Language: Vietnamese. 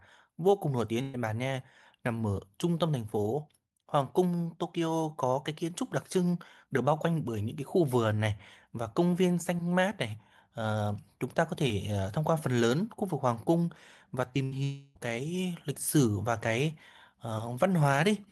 vô cùng nổi tiếng Nhật Bản nha, nằm ở trung tâm thành phố. Hoàng cung Tokyo có cái kiến trúc đặc trưng được bao quanh bởi những cái khu vườn này và công viên xanh mát này. Ờ, chúng ta có thể ờ, tham quan phần lớn khu vực Hoàng cung và tìm hiểu cái lịch sử và cái ờ, văn hóa đi.